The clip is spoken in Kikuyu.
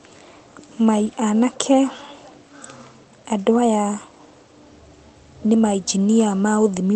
mai anake. Andũ aya nĩ ma engineer ma ũthimi